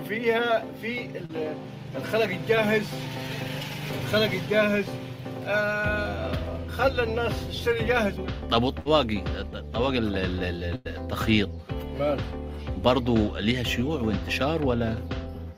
فيها في الخلق الجاهز الخلق الجاهز آه، خلى الناس تشتري جاهز طب والطواقي الطواقي التخيط مال برضه ليها شيوع وانتشار ولا؟